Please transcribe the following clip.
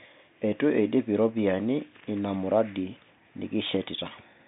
Eitu iidip iropiyiani ina muradi nikishetita